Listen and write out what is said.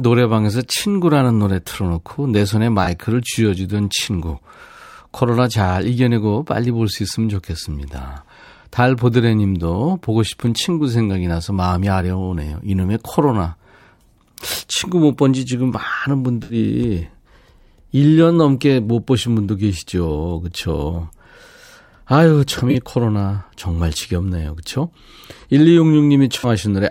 노래방에서 친구라는 노래 틀어놓고 내 손에 마이크를 쥐어주던 친구. 코로나 잘 이겨내고 빨리 볼 수 있으면 좋겠습니다. 달 보드레 님도 보고 싶은 친구 생각이 나서 마음이 아려오네요. 이놈의 코로나. 친구 못 본 지 지금 많은 분들이 1년 넘게 못 보신 분도 계시죠. 그렇죠. 아유, 참 이 코로나 정말 지겹네요. 그렇죠? 1266님이 청하신 노래